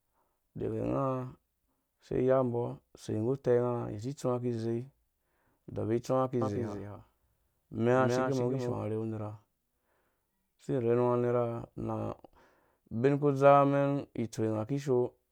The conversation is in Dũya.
udega nga usei iyambo asei nggu utenga ayesi ituwa iki izei adɔpi itsuũ ã iki izea amẽnga ashike mɔ̃ ngu hong arherhe nggu unera, asi irhehunga unera na ubin uku udzamɛn itoia ikishoo